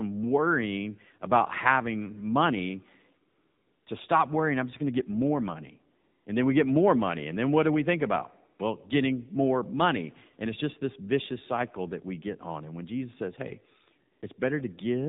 from worrying about having money to stop worrying, I'm just going to get more money. And then we get more money. And then what do we think about? Well, getting more money. And it's just this vicious cycle that we get on. And when Jesus says, hey, it's better to give